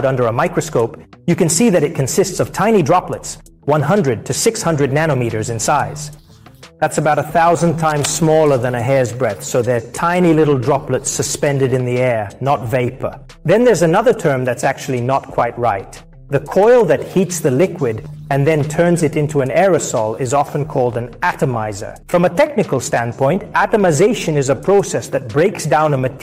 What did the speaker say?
under a microscope, you can see that it consists of tiny droplets, 100 to 600 nanometers in size. That's about a thousand times smaller than a hair's breadth, so they're tiny little droplets suspended in the air, not vapor. Then there's another term that's actually not quite right. The coil that heats the liquid and then turns it into an aerosol is often called an atomizer. From a technical standpoint, atomization is a process that breaks down a